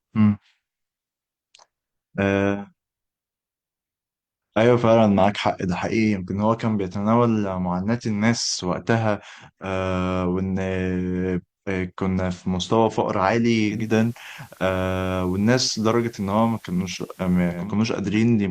مم. آه، ايوه فعلا معاك حق ده حقيقي يمكن هو كان بيتناول معاناة الناس وقتها آه وان آه، كنا في مستوى فقر عالي جدا آه والناس لدرجة ان هو ما كانوش ما كانوش قادرين